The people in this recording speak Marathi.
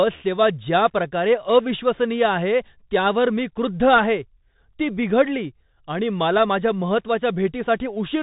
बस सेवा ज्या प्रकारे अविश्वसनीय आहे त्यावर मी क्रुद्ध आहे. ती बिघडली, आणि मला माझ्या महत्त्वाच्या भेटीसाठी उशीर